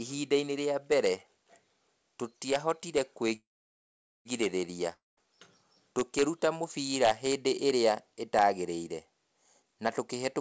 Ihinda-inĩ rĩa mbere, tũtiahotire kwĩgirĩrĩria, tũkĩruta mũbira hĩndĩ ĩrĩa ĩtagĩrĩire, na tũkĩhĩtũkĩra